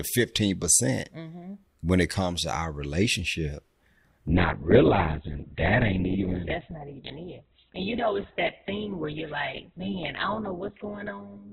15% percent mm hmm when it comes to our relationship, not realizing that ain't even That's not even it. And you know, it's that thing where you're like, man, I don't know what's going on